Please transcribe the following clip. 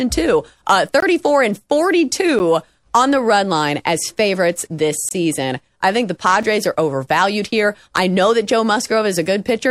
too. Uh, 34 and 42 on the run line as favorites this season. I think the Padres are overvalued here. I know that Joe Musgrove is a good pitcher,